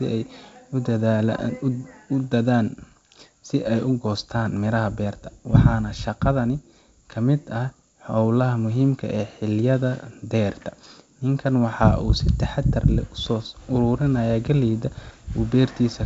iyo dadaan si ay u goostaan miraha beerta, waxaana shaqadani ka mid ah hawlaha muhiimka ah ee xilliga dayrta. Ninkaan waxaa uu si taxadar leh u soo ururinayaa galleydii uu beertiisa